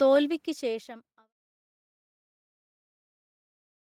തോൽവിക്ക് ശേഷം അവർ സംസ്ഥാനത്തിൻ്റെ തെക്ക് ഭാഗത്തേക്ക്